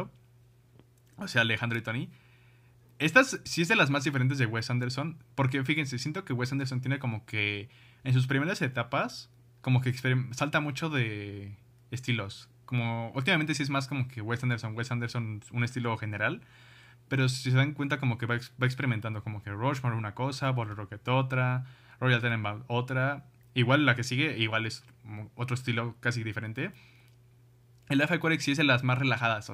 O sea, Alejandro y Tony. Estas sí es de las más diferentes de Wes Anderson. Porque fíjense, siento que Wes Anderson tiene como que. En sus primeras etapas, como que salta mucho de estilos. Como últimamente sí es más como que Wes Anderson, Wes Anderson, un estilo general. Pero si se dan cuenta, como que va, experimentando, como que Rushmore una cosa, Bottle Rocket otra, Royal Tenenbaum otra. Igual la que sigue, igual es otro estilo casi diferente. El Alpha Codex sí es de las más relajadas, o